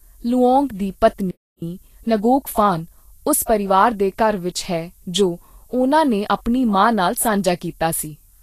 Luong ਦੀ ਪਤਨੀ, Ngoc Phan, ਉਸ ਪਰਿਵਾਰ ਦੇ ਘਰ ਵਿੱਚ ਹੈ ਜੋ ਉਹਨਾਂ ਨੇ ਆਪਣੀ ਮਾਂ ਨਾਲ ਸਾਂਝਾ ਕੀਤਾ ਸੀ।